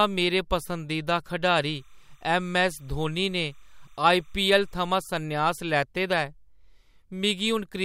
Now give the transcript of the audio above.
मेरे पसंदीदा खढारी ऐम्म. ऐस्स. धोनी ने आई. पी. ऐल्ल. थमां सन्यास लैते दा ऐ, मिगी हून